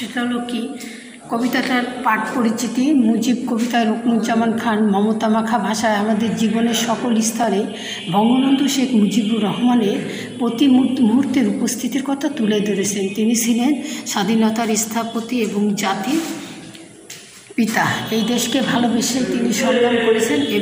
সেটা হলো কি কবিতাটার পাঠ পরিচিতি মুজিব কবিতায় রুকনুজ্জামান খান মমতা মাখা ভাষায় আমাদের জীবনের সকল স্তরে বঙ্গবন্ধু শেখ মুজিবুর রহমানের প্রতি মুহূর্তের উপস্থিতির কথা তুলে ধরেছেন তিনি ছিলেন স্বাধীনতার স্থাপতি এবং জাতির পিতা এই দেশকে ভালোবেসে তিনি সংগ্রাম করেছেন